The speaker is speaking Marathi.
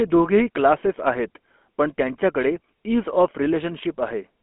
दोघेही क्लासेस आहेत पण त्यांच्याकडे इज ऑफ रिलेशनशिप आहे.